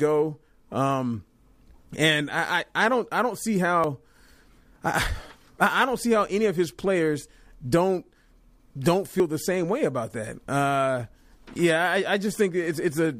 go. Um, and I, I, I, don't I don't see how I, I don't see how any of his players don't don't feel the same way about that. Uh, yeah, I, I just think it's it's a